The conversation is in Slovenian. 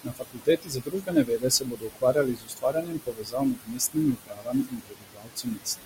Na fakulteti za družbene vede se bodo ukvarjali z ustvarjanjem povezav med mestnimi upravami in prebivalci mest.